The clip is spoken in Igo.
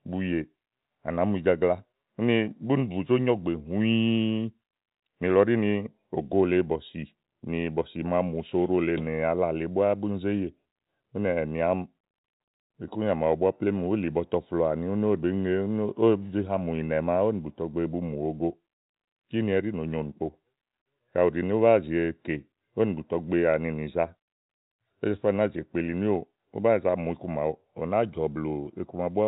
Bu yèè, ba mù igagla. búni bù zó nyo ɔ̀gbè hũĩ nìlɔ ɖí ni ògo lèe bɔ̀sì màa mù sò oɖo lèe náa la lèe búá búni zé yè úni ɛ̀nì àámi, ikúnyà màaɖu búá plémú bùú wulì bɔtɔflòo àni úni ówó bèé ŋe úni ówò òó ze ha mù màa ówó nì bùtɔgbe bu mu òwogòo. kíni ɛɖí nòo nyo ìnùkpo. kàɖi ù ɖi ni ówó báá zì ekè ówò bàáa zì amù iku màawu nìza, ú náa jɔ̀blù iku màa búá